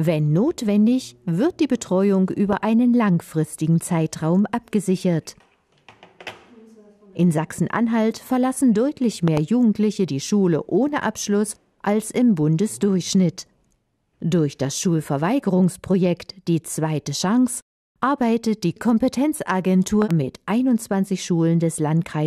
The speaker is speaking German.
Wenn notwendig, wird die Betreuung über einen langfristigen Zeitraum abgesichert. In Sachsen-Anhalt verlassen deutlich mehr Jugendliche die Schule ohne Abschluss als im Bundesdurchschnitt. Durch das Schulverweigerungsprojekt Die zweite Chance arbeitet die Kompetenzagentur mit 21 Schulen des Landkreises